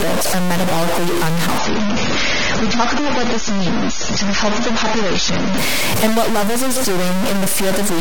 adults are metabolically unhealthy. We talk about what this means to the health of the population and what Levels is doing in the field of